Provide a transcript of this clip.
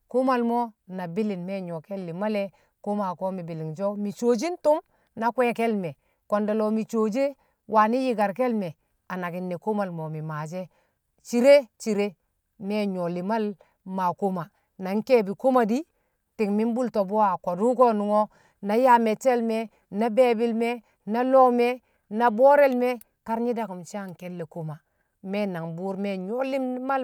koma na bi̱li̱ng me̱ nyṵwo̱ke̱l li̱ma le̱koma ko̱ mi̱ sho̱shin tṵm na kwe̱e̱ke̱l me̱, kwe̱nde̱le̱ mi̱ sho̱ she̱ e̱ wani̱ yi̱karke̱l a naki̱n ne̱ komal me̱ mṵ mi̱ maashi̱e̱ cire cire me̱ nyṵwo̱ li̱mal maa koma na nke̱e̱bi̱ komadi̱ ti̱ng mṵ mbṵlto̱ bṵ a ko̱dṵ ko̱nṵngo̱ na yaa me̱cce̱ me̱ na be̱e̱bi̱l me̱ na lo̱o̱ me̱ na bo̱o̱re̱l me̱ kar nyi̱ dakṵm shi a nke̱lle̱ koma me nangbṵṵr me̱ nyṵwo̱ limal